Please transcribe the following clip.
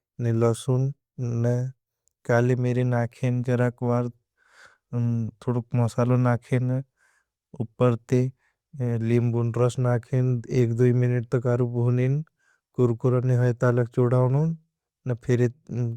निलसुन, काली मिरी नाखेन जराक वार्ध थुड़ुक मसालों नाखेन। उपर ते लीमबुन रस नाखेन, एक दूई मिनीट तक आरब भूनें, कुरुखुरने है तालक चोड़ाऊनों, न फिर